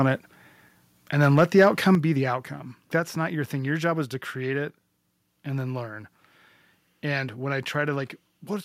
it. And then let the outcome be the outcome. That's not your thing. Your job is to create it and then learn. And when I try to like what's